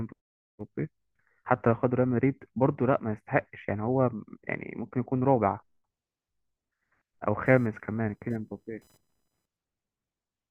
مبابي حتى لو خدوا ريال مدريد برضو لا ما يستحقش يعني هو يعني ممكن يكون رابع او خامس كمان كيليان مبابي